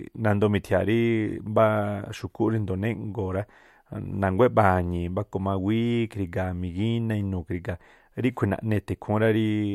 nandoo mithiaríiꞌ mbáá xu̱kúꞌ rindoo̱ néꞌngo̱o̱ rá, na̱nguá eꞌba̱ñi̱i̱ mbákú má wíí kri̱ga̱a̱, migíná inuu̱ kri̱ga̱a̱, ríꞌkhui̱ naꞌni e̱tha̱ ikhúún rá rií